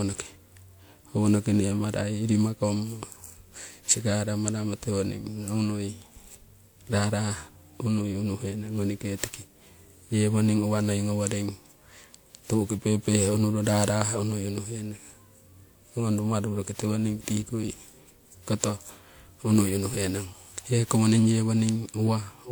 howonoki ne'marai irima kommo, sikara maramo tiwoning unui rahrah unui unuhenong ngonike tiki. Yewoning uwa noi ngoworing tu'uki pehpeh unuro rarah unui unuhenong ngong rumaru roki tiwoning tikui koto unui unuhenong hekowoning yewoning uwa,